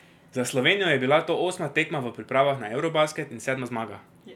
Za Slovenijo je bila to osma tekma v pripravah na eurobasket in sedma zmaga.